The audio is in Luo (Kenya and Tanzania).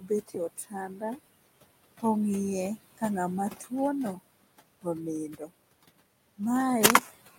obet e otanda kong'iye ka ng'ama tuwono onindo. Mae